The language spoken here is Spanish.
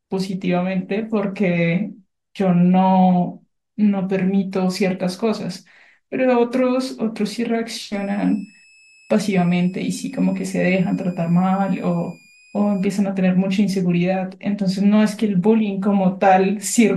positivamente porque yo no, no permito ciertas cosas, pero otros, otros sí reaccionan pasivamente y sí como que se dejan tratar mal o, o empiezan a tener mucha inseguridad. Entonces no es que el bullying como tal sirva